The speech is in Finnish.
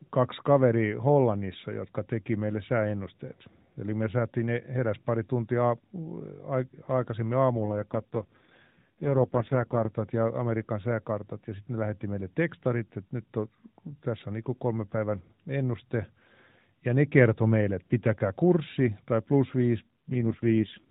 kaksi kaveria Hollannissa, jotka teki meille sääennusteet. Eli me saatiin ne heräs pari tuntia aikaisemmin aamulla ja katso Euroopan sääkartat ja Amerikan sääkartat. Ja sitten ne lähetti meille tekstarit, että nyt on, tässä on niin kolme päivän ennuste. Ja ne kertoi meille, että pitäkää kurssi tai plus viisi, miinus viisi.